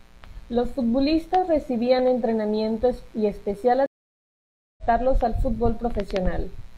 Los futbolistas recibían entrenamiento y especial adaptarlos al fútbol profesional.